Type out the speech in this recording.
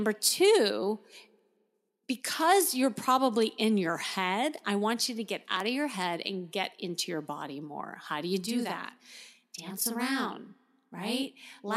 two because you're probably in your head, I want you to get out of your head and get into your body more. How do you do that? Dance around, right?